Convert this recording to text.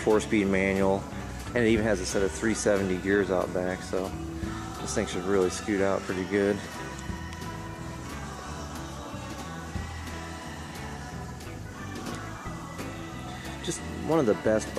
four-speed manual, and it even has a set of 370 gears out back. So this thing should really scoot out pretty good. Just one of the best